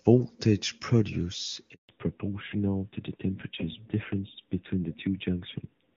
voltage produced proportional to the temperature difference between the two junctions.